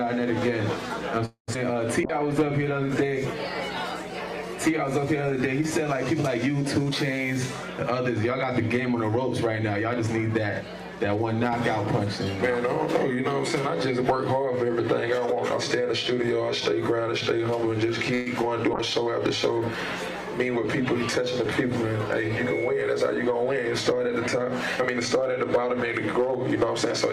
on that again. I'm saying? Uh, T.I. was up here the other day. T.I. was up here the other day. He said, like, people like you, 2 Chainz, and others, y'all got the game on the ropes right now. Y'all just need that that one knockout punch Man, I don't know. You know what I'm saying? I just work hard for everything I walk. I stay in the studio. I stay grounded, stay humble, and just keep going, doing show after show mean with people, you touching the people, and hey, you can win. That's how you are gonna win. You start at the top. I mean, to start at the bottom and it grow. You know what I'm saying? So